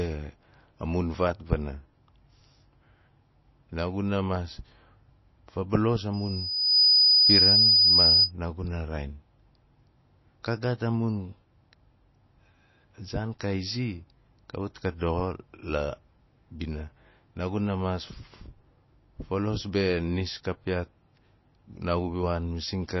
a vaat ka iziar wana. Naaguina maas fabalos a mun, zaan ka izi kawat na doxo la bina. Naaguna maas falos be nis ka piyaat masing